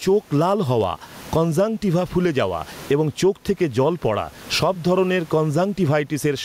চোখ লাল হওয়া, কনজাংক্টিভা ফুলে যাওয়া এবং চোখ থেকে জল পড়া সব ধরনের কনজাংক্টিভাইটিসের